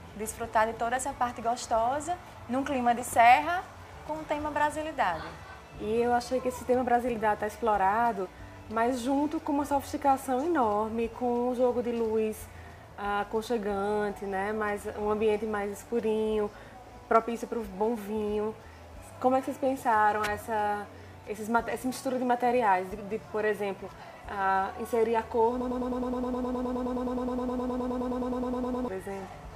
desfrutar de toda essa parte gostosa num clima de serra com o tema brasilidade. E eu achei que esse tema brasilidade está explorado, mas junto com uma sofisticação enorme, com um jogo de luz ah, aconchegante, né? mas um ambiente mais escurinho, propício para o bom vinho. Como é que vocês pensaram essa, esses, essa mistura de materiais? De, de por exemplo, ah, inserir a cor no por exemplo?